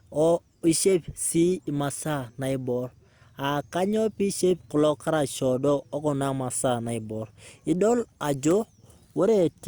oishop sii masaa niabor ,aa kainyoo pee eishop kula karash oodo okuna masaa naibor? idol ajo ore